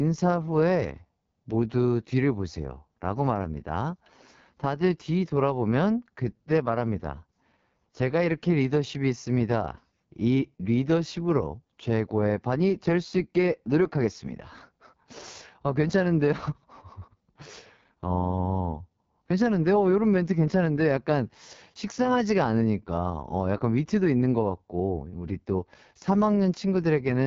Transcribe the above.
인사 후에 모두 뒤를 보세요. 라고 말합니다. 다들 뒤 돌아보면 그때 말합니다. 제가 이렇게 리더십이 있습니다. 이 리더십으로 최고의 반이 될 수 있게 노력하겠습니다. 어, 괜찮은데요? 어, 괜찮은데? 요 어, 요런 멘트 괜찮은데? 약간 식상하지가 않으니까, 어, 약간 위트도 있는 것 같고, 우리 또 3학년 친구들에게는